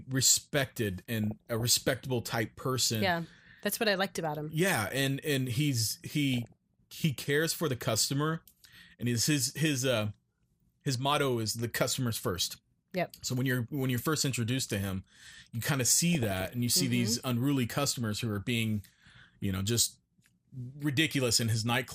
respected and a respectable type person. Yeah, that's what I liked about him. Yeah, and and he's he he cares for the customer, and his his his uh his motto is the customers first. Yep. So when you're when you're first introduced to him, you kind of see that, and you see mm-hmm. these unruly customers who are being, you know, just ridiculous in his nightclub.